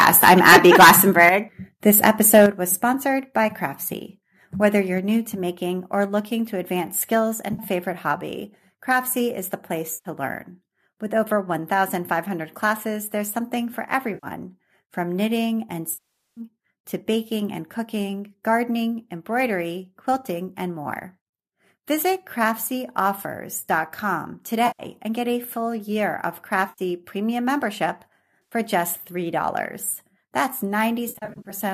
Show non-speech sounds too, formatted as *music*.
I'm Abby *laughs* Glassenberg. This episode was sponsored by Craftsy. Whether you're new to making or looking to advance skills in favorite hobby, Craftsy is the place to learn. With over 1,500 classes, there's something for everyone, from knitting and to baking and cooking, gardening, embroidery, quilting, and more. Visit craftsyoffers.com today and get a full year of Craftsy premium membership for just $3. That's 97%